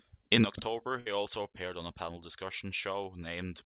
In October he also appeared on a panel discussion show named "Big